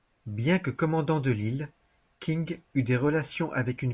Bien que commandant de l'île, King eut des relations avec une